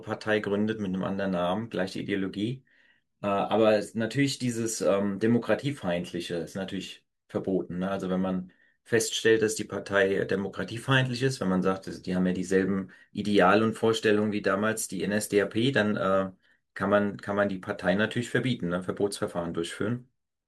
Partei gründet mit einem anderen Namen, gleiche Ideologie. Äh, aber es, natürlich dieses ähm, Demokratiefeindliche ist natürlich verboten, ne? Also wenn man feststellt, dass die Partei demokratiefeindlich ist, wenn man sagt, dass die haben ja dieselben Ideale und Vorstellungen wie damals die NSDAP, dann äh, kann man, kann man die Partei natürlich verbieten, ne? Verbotsverfahren durchführen.